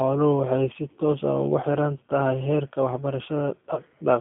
xooluhu waxa ay si toos ah ugu xidhan tahay heerka waxbarashada dhaq-dhaqaaqa.